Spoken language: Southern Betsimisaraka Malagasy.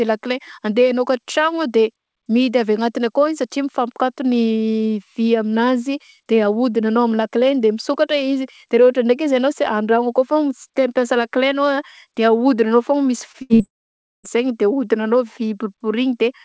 de lakile andeha anôkatry tragno mihidy avy agnatiny akao iny satria mifapikatony vy aminanzy de ahodigna anao amy lakile igny de misokatra izy, de ra ôhatra ndraiky izy enao an-dragno akao foagna sy te apiasa lakile anao de aodinao foagnany misy vy zay de ahodigna anao vy boribory igny de